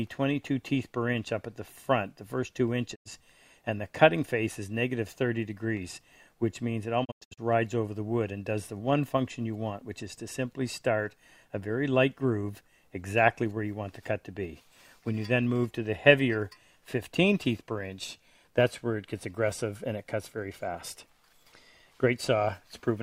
22 teeth per inch up at the front, the first two inches, and the cutting face is negative 30 degrees, which means it almost just rides over the wood and does the one function you want, which is to simply start a very light groove exactly where you want the cut to be. When you then move to the heavier 15 teeth per inch, that's where it gets aggressive and it cuts very fast. Great saw, it's proven